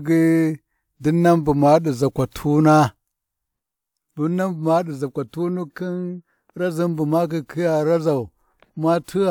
jigai dinan bu maɗi zakwatuna, dinnan bu maɗi ʒakwatuna, khin raʒin bu ma khi khiya raʒau ma tigha